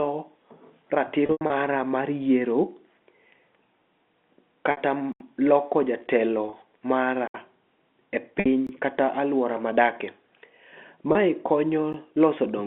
ratiro mara mar yiero kata loko jatelo mara e piny kata alwora madake. Mae konyo loso